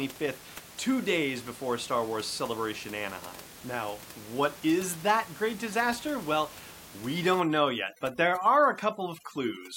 25th, two days before Star Wars Celebration Anaheim. Now, what is that Great Disaster? Well, we don't know yet, but there are a couple of clues.